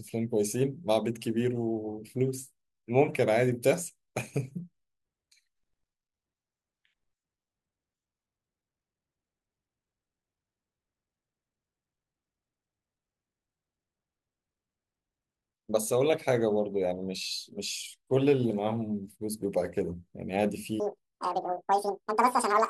وطفلين كويسين مع بيت كبير وفلوس ممكن عادي بتحصل بس اقول لك حاجة برضو يعني مش مش كل اللي معاهم فلوس بيبقى كده يعني عادي في آه، بيبقوا كويسين انت بس عشان هقول لك